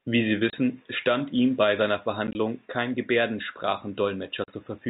Wie Sie wissen, stand ihm bei seiner Verhandlung kein Gebärdensprachendolmetscher zur